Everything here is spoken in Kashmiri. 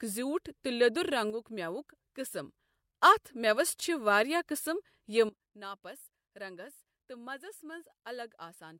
زیوٗٹھ تہٕ لیٛۆدُر رَنٛگُک مؠوُک قٕسٕم اَتھ مؠوَس چھِ واریاہ قٕسم یِم ناپَس، رَنٛگَس تہٕ مَزَس مَنٛز اَلَگ آسان